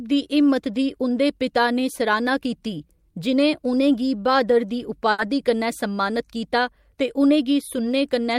दी हिम्मत दी उं'दे पिता ने सराह्‌ना कीती, जि'नें उ'नेंगी ब्हादर दी उपाधि कन्नै सम्मानत कीता ते उ'नें गी सुन्ने कन्नै